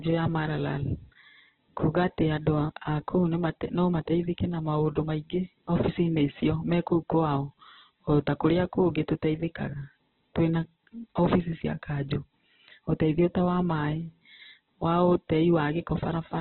ya Maralal, kuga atĩ andũ a kũu no mateithĩke na maũndũ maingĩ wabici-inĩ icio me kũu kwao, o ta kũrĩa kũngĩ tũteithĩkaga twĩna wabici cia kanjũ. Ũteithio ta wa maaĩ, wa ũtei wa gĩko barabara,